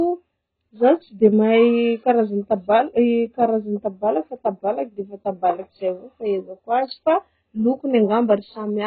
zaho tsy de mahay karazagny tabal- karazagny tabalaky, tabalaky defa tabalaky zay avao fahaizako azy fa lokony angamba ro samihafa: